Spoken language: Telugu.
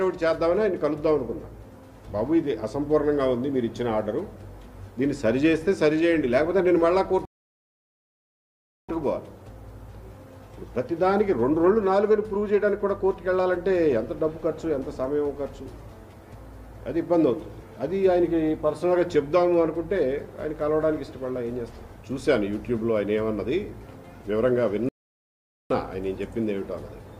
చేద్దామని ఆయన కలుద్దాం అనుకున్నా బాబు ఇది అసంపూర్ణంగా ఉంది మీరు ఇచ్చిన ఆర్డరు దీన్ని సరిచేస్తే సరిచేయండి లేకపోతే నేను మళ్ళీ కోర్టుకు పోవాలి ప్రతిదానికి రెండు రోజులు నాలుగు ప్రూవ్ చేయడానికి కూడా కోర్టుకు వెళ్ళాలంటే ఎంత డబ్బు ఖర్చు ఎంత సమయం ఖర్చు అది ఇబ్బంది అవుతుంది అది ఆయనకి పర్సనల్గా చెప్దాము అనుకుంటే ఆయన కలవడానికి ఇష్టపడలా ఏం చేస్తాం చూశాను యూట్యూబ్లో ఆయన ఏమన్నది వివరంగా విన్నా ఆయన ఏం చెప్పింది ఏమిటో అన్నది